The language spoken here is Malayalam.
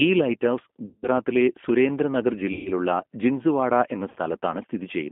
ഈ ലൈറ്റ് ഹൗസ് ഗുജറാത്തിലെ സുരേന്ദ്ര നഗർ ജില്ലയിലുള്ള ജിൻത്സുവാഡ എന്ന സ്ഥലത്താണ് സ്ഥിതി ചെയ്യുന്നത്.